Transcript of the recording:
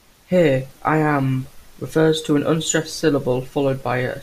Here, "iamb" refers to an unstressed syllable followed by a